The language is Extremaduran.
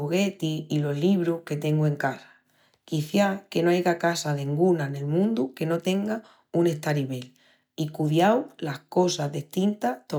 juguetis i los librus que tengu en casa. Quiciás que no aiga casa denguna nel mundu que no tenga un estaribel i cudiau las cosas destintas